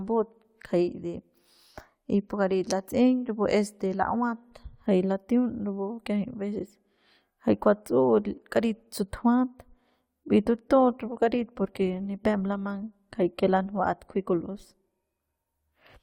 lambut kjay de y pu karit latse'eiñ rapu es de la'uat jay latiun rapu kiajay a veces jay kua tsu'u karit sutjuat y tutut rapu karit porque nipep lamang kjay que lanjuat kunji kul'us.